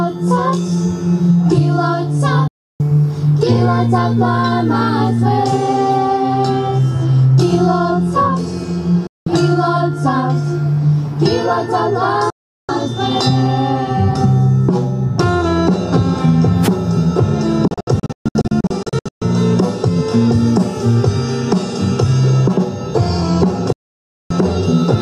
loves us. He loves us. He loves us. He loves us.